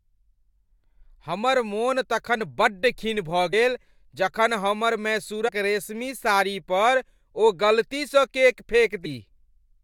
हमर मोन तखन बड्ड खिन्न भऽ गेल जखन हमर मैसूरक रेशमी साड़ीपर ओ गलतीसँ केक फेक देलीह।